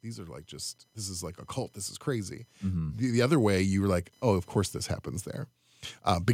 these are like just this is like a cult. This is crazy. Mm-hmm. The, the, other way, you were like, oh, of course this happens there. Uh,